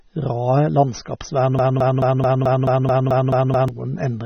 Raet landskapsvernområde, noen endringer